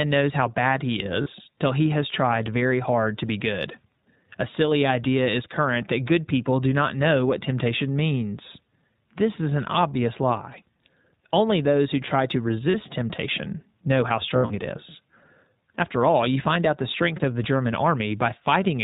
knows how bad he is till he has tried very hard to be good. A silly idea is current that good people do not know what temptation means. This is an obvious lie. Only those who try to resist temptation know how strong it is. After all, you find out the strength of the German army by fighting